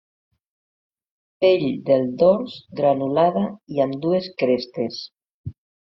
Pell del dors granulada i amb dues crestes.